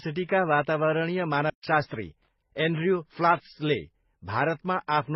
युनिभर्सिटीका वातावरणीय मानवशास्त्री एन्ड्रयु फ्लाच्सले भारतमा आफ्नो